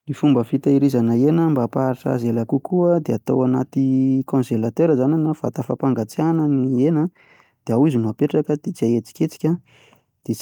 Ny fomba fitahirizana hena mba hampaharitra azy ela kokoa dia atao ao anaty konzelatera izany na vata fampangatsiahana ny hena, dia ao izy no apetraka dia tsy ahetsiketsika dia